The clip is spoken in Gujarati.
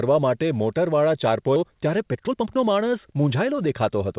ભરવા માટે મોટરવાળા ચારપોય ત્યારે પેટ્રોલ પંપનો માણસ મૂંઝાયેલો દેખાતો હતો.